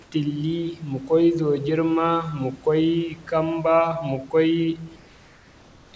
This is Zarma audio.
Tilli, ma koy Zojirma, ma koy Kamba, ma koy